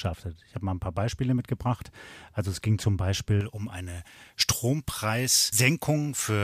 wirtschaftet. Ich habe mal ein paar Beispiele mitgebracht. Also es ging zum Beispiel um eine Strompreissenkung für